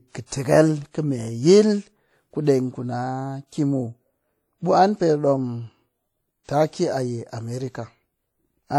kɨtekel kɨ me yil ku ɗeng ku na ki muw ɓe an pe ɗom tɨ ki di'a america.